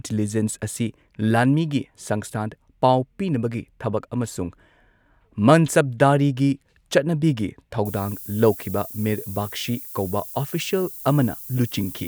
Intelligence ꯑꯁꯤ ꯂꯥꯟꯃꯤꯒꯤ ꯁꯪꯁ꯭ꯊꯥꯟ, ꯄꯥꯎ ꯄꯤꯅꯕꯒꯤ ꯊꯕꯛ, ꯑꯃꯁꯨꯡ ꯃꯟꯁꯕꯗꯥꯔꯤꯒꯤ ꯆꯠꯅꯕꯤꯒꯤ ꯊꯧꯗꯥꯡ ꯂꯧꯈꯤꯕ ꯃꯤꯔ ꯕꯈꯁꯤ ꯀꯧꯕ ꯑꯣꯐꯤꯁꯤꯑꯦꯜ ꯑꯃꯅ ꯂꯨꯆꯤꯡꯈꯤ꯫